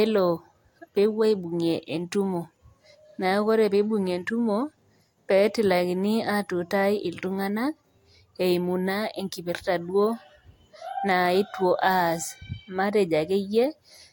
peelo peepuo aibung'ie entumo neku ore peibung'i entumo petilakini atutai iltung'anak eimu naa enkipirta duo naetuo aas matejo akeyie